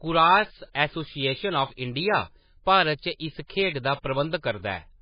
Kurash association of India Bharat च इस खेढ दा प्रबंध करदा ऐ।